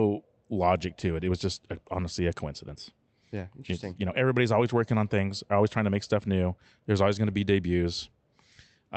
no logic to it. It was just a, honestly a coincidence. Yeah, interesting. You, you know, everybody's always working on things, always trying to make stuff new. There's always going to be debuts.